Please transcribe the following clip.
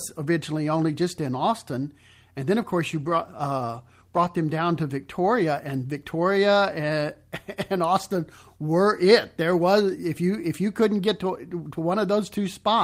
originally only just in Austin, and then of course you brought uh, brought them down to Victoria, and Victoria and, and Austin were it. There was if you if you couldn't get to to one of those two spots,